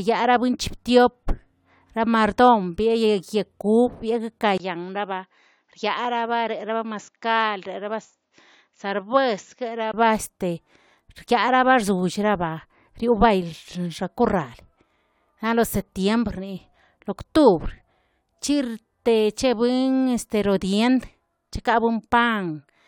yaarabuenchiptiemb ramardom, yeyegyakuch, wieguekayan, byaarabayoo, lomaskal byarabaa sarbuesjeraba este yarabarzollieraba' yurbaylə shakorral, aloseptiembr, lo octubr, chirte chebuen esterodiend cheka bonpam.